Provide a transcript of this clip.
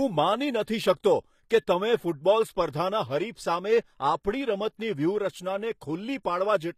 હું માની નથી શકતો કે તમે ફૂટબોલ સ્પર્ધાના હરીફ સામે આપણી રમતની વ્યૂહરચનાને ખુલ્લી પાડવા